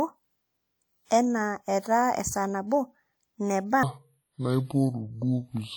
enaa etaa esaa nabo neba naipotu duo pizza